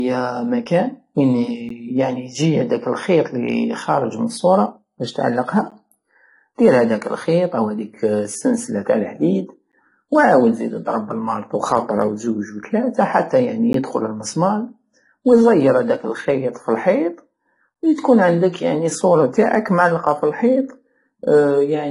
شوية مكان وين يعني يجي هداك الخيط لي خارج من الصورة بش تعلقهى دير هداك الخيط او هديك السنسلة تع لحديد وعاود زيد ادرب المارطو خطرة وزوج وتلاتة حتى يعني يدخل المسمار وزير هداك الخيط في الحيط تكون عندك يعني الصورة تاعك معلقة في الحيط يعني